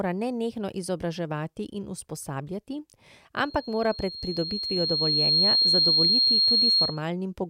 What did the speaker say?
mora nenehno izobraževati in usposabljati, ampak mora pred pridobitvijo dovoljenja zadovoljiti tudi formalnim